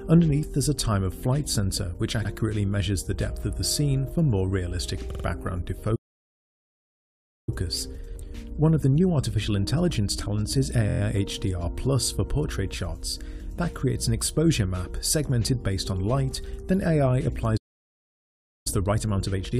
Underneath there's a time of flight sensor, which accurately measures the depth of the scene for more realistic background defocus. One of the new artificial intelligence talents is AI HDR Plus for portrait shots. That creates an exposure map, segmented based on light, then AI applies the right amount of HDR